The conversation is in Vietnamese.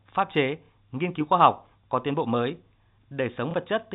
pháp chế, nghiên cứu khoa học có tiến bộ mới, đời sống vật chất tinh